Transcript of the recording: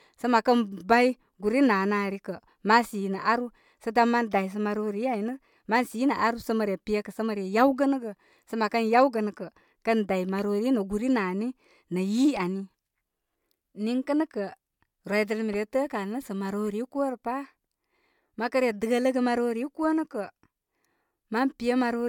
sə mə kən bay gur i nanə ari kə' ma si nə' aru sə dan mən daysə maroni ai nə mən sii nə aru sə mə re pekə sə mə re yawgənəgə. Sə məkən yawgənə kə kən day marori nə gur i nani nə yi ani. Niŋkə nə kə' nvidəl mə re tə'ə' kə al nə' sə' marorii koo rə pa. Mə' kə re dələgə maroni koo nə kə, mən pe marorii